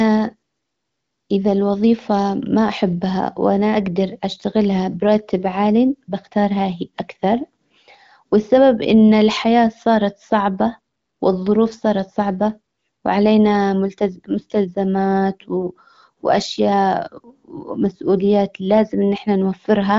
انا اذا الوظيفة ما احبها وانا اقدر اشتغلها براتب عال بختارها هي اكثر والسبب ان الحياة صارت صعبة والظروف صارت صعبة وعلينا ملتزم مستلزمات واشياء مسؤوليات لازم ان احنا نوفرها